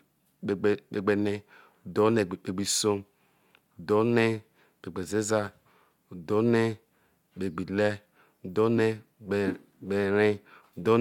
kpege ne udhone gbe ikpegbiso udhone kpegezezai udhone kpegbihre udhone gberee udhone